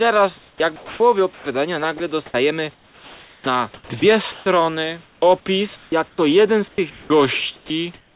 teraz, jakby w połowie opowiadania, nagle dostajemy na dwie strony opis, jak to jeden z tych gości